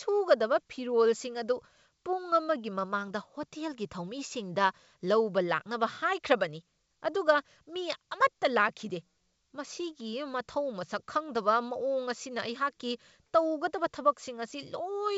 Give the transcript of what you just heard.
ꯁꯨꯒꯗꯕ ꯐꯤꯔꯣꯜꯁꯤꯡ ꯑꯗꯨ ꯄꯨꯡ ꯑꯃꯒꯤ ꯃꯃꯥꯡꯗ ꯍꯣꯇꯦꯜꯒꯤ ꯊꯧꯃꯤꯁꯤꯡꯗ ꯂꯧꯕ ꯂꯥꯛꯅꯕ ꯍꯥꯏꯈ꯭ꯔꯕꯅꯤ, ꯑꯗꯨꯒ ꯃꯤ ꯑꯃꯠꯇ ꯂꯥꯛꯈꯤꯗꯦ ꯫ ꯃꯁꯤꯒꯤ ꯃꯊꯧ ꯃꯁꯛ ꯈꯪꯗꯕ ꯃꯋꯣꯡ ꯑꯁꯤꯅ ꯑꯩꯍꯥꯛꯀꯤ ꯇꯧꯒꯗꯕ ꯊꯕꯛꯁꯤꯡ ꯑꯁꯤ ꯂꯣꯏꯅ